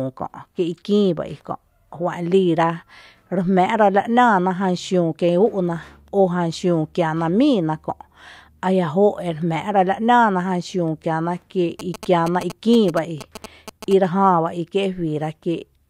kö’ kie’ i kïï’ ba i kö’ juán’ liira re jmⱥ’ ra la ‘nⱥⱥ ná jan xiüü kien ú’u’ ná o jan xiüü kiena míina kö’ ajia’ jóo’ ere jmⱥa’ ra la ‘nⱥⱥ ná jan xiüü kiena i kïï bá i re jää bá í kié’